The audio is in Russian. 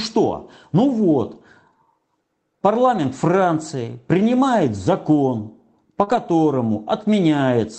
что? Ну вот, парламент Франции принимает закон, по которому отменяется